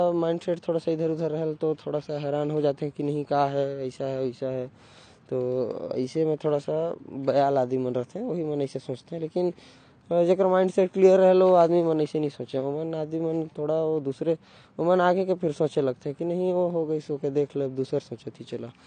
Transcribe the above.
mind set ठीक रहथे तो ओ आदमी मन ऐसा नही सोचे बाकि मन घबरा